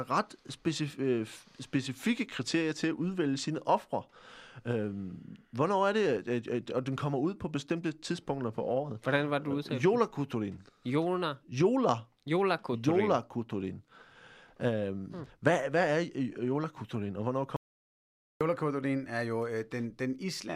ret specif- øh, specifikke kriterier til at udvælge sine ofre. Øh, hvornår er det, at, at, og den kommer ud på bestemte tidspunkter på året? Hvordan var du udtalt? Øh, Jola Kuturin. Jola? Jola. Jola Kuturin. Jola Kuturin. Øhm, hmm. hvad, hvad er Jola og hvornår kommer Jola Kuturin er jo øh, den, den islandske